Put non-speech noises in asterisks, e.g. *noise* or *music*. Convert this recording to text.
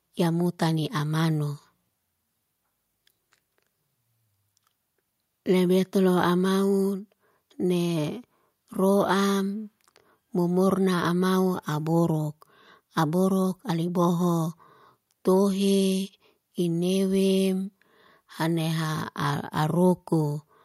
yamutani amano. *hesitation* lebetolo amaun ne roam mumurna amaun aborok. Aborok aliboho tohe inewem haneha a aroko.